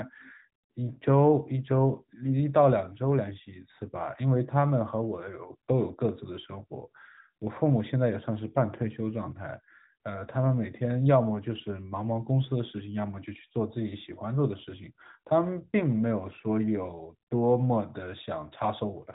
一周一周一到两周联系一次吧。因为他们和我有都有各自的生活，我父母现在也算是半退休状态，呃，他们每天要么就是忙忙公司的事情，要么就去做自己喜欢做的事情。他们并没有说有多么的想插手我的